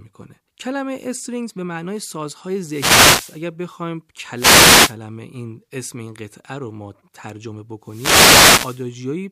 میکنه کلمه استرینگز به معنای سازهای ذهی هست اگر بخوایم کلمه به کلمه این اسم این قطعه رو ما ترجمه بکنیم میشه آداجیوی